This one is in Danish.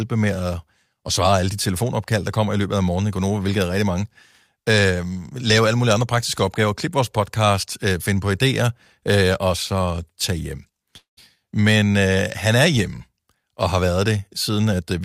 hjælpe med at, at svare alle de telefonopkald, der kommer i løbet af morgenen i Gonova, hvilket er rigtig mange. Øh, lave alle mulige andre praktiske opgaver, klip vores podcast, øh, finde på idéer, øh, og så tage hjem. Men øh, han er hjemme, og har været det, siden at øh,